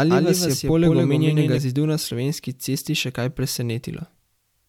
Ali vas je poleg omenjenega zidu na Slovenski cesti še kaj presenetilo?